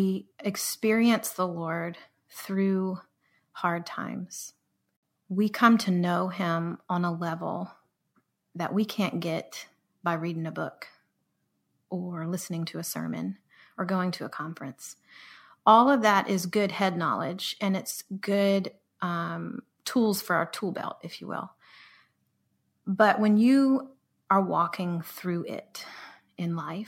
we experience the Lord through hard times, we come to know Him on a level that we can't get by reading a book or listening to a sermon or going to a conference. All of that is good head knowledge and it's good um, tools for our tool belt, if you will. But when you are walking through it in life,